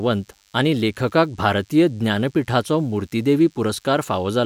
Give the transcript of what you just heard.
सांवत आनी लेखकाक भारतीय ज्ञानपिठाचो मुर्तीदेवी पुरस्कार फावो